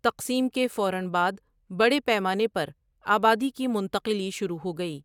تقسیم کے فوراً بعد بڑے پیمانے پر آبادی کی منتقلی شروع ہو گئی۔